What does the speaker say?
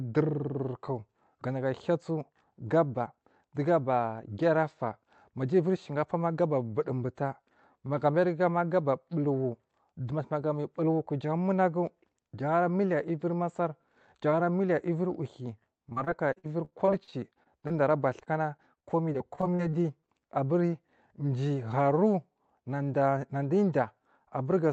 durrku ganagu ahiya so gaba ma giyara fa ma ja uviri shinkafa ma gaba budu buta magu mai aluga gabba bul woo matuma ga mi bul woo ku jan munagu jan, a miliya uvir massar jan umiliya uvir uhi maraku uvir kwalci dudowo ara ba tukana komai da komai adi aburi jiyi hour na udiyya aburiga